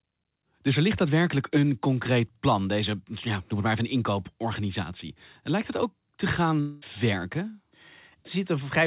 Dus er ligt daadwerkelijk een concreet plan, deze, ja, noem het maar even een inkooporganisatie. lijkt het ook te gaan werken? Het ziet er vrij